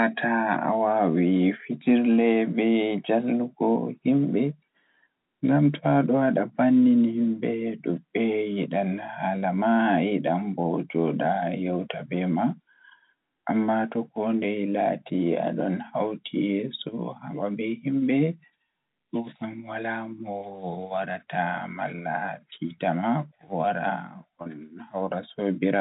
moƴƴi waɗude heɓugol hoore haɓɓe kadi moƴƴe, si tawii maɓɓe woodi boowal feccere. Feccere ɓurɗo waɗi waɗde maɓɓe waɗata haɗeɗe e noon ngam ɗum waɗata waɗde darugol e njogorde. Tigi ko faayde e feccere ngam ɗum waɗi waɗde amte ɗuumbaaki, hono ɗum waɗata waɗde